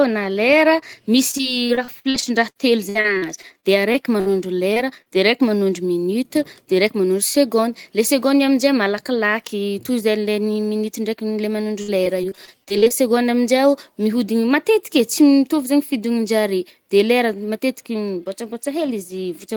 na leraha a, misy raha flesin-draha telo zay aminazy. De areky manondro lera, de reky manondro minute, de reky manondro seconde. Le segondy aminje malakilaky toizan’ le min-minute ndrekin’le manondro lera io. De le seconde aminjeo, mihodigny matetiky e, tsy mitovy zaigny fiodinin-jare. De lera matetiky bôtsabôtsa hely izy,